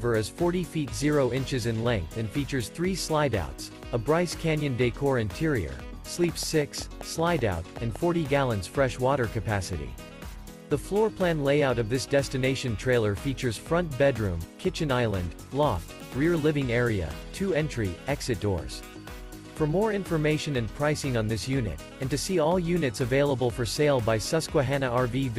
is 40 feet 0 inches in length and features 3 slideouts, a Bryce Canyon decor interior, sleeps 6, slideout, and 40 gallons fresh water capacity. The floor plan layout of this destination trailer features front bedroom, kitchen island, loft, rear living area, two entry, exit doors. For more information and pricing on this unit, and to see all units available for sale by Susquehanna RV